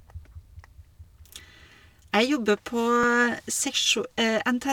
Jeg jobber på seksjo